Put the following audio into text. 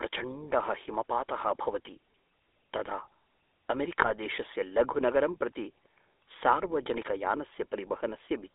प्रचण्डः हिमपातः भवति तदा अमेरिकादेशस्य लघुनगरं प्रति सार्वजनिकयानस्य परिवहनस्य